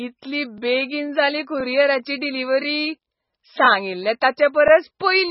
कितली बेगीन जाली कुरियराची डिलिव्हरी. सांगिल्लें ताचेपरसय पयलीं!